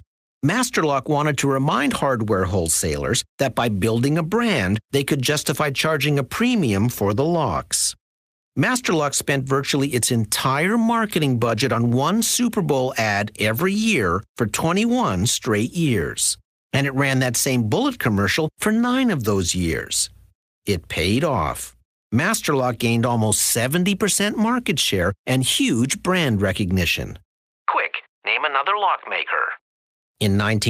Masterlock wanted to remind hardware wholesalers that by building a brand, they could justify charging a premium for the locks. Masterlock spent virtually its entire marketing budget on one Super Bowl ad every year for 21 straight years. And it ran that same bullet commercial for nine of those years. It paid off. Masterlock gained almost 70% market share and huge brand recognition name another lockmaker. In